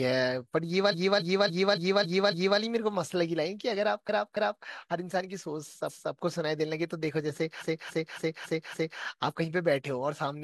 है पर ये वाली मेरे को मस्त लगी लाइन कि अगर आप हर इंसान की सोच सबको सुनाई देने लगे तो देखो जैसे आप कहीं पे बैठे हो और सामने